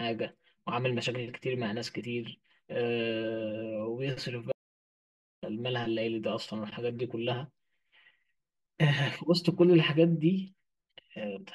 حاجة وعامل مشاكل كتير مع ناس كتير آه، وبيصرف بقى المالها الليلي ده أصلا والحاجات دي كلها في وسط كل الحاجات دي آه،